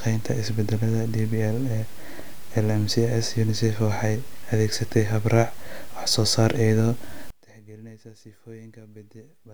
falanqaynteeda isbeddellada DPL ee LMICs, UNICEF waxay adeegsatay hab-raac wax-soo-saar iyadoo tixgelinaysa sifooyinka